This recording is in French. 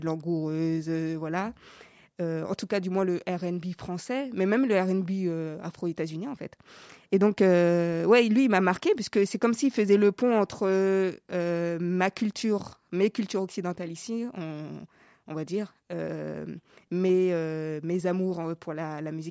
langoureuse, euh, voilà. Euh, en tout cas, du moins le R&B français, mais même le R&B afro-états-unien en fait. Et donc, ouais, lui, il m'a marqué puisque c'est comme s'il faisait le pont entre ma culture, mes cultures occidentales ici, on, on va dire, mes, mes amours pour la, la musique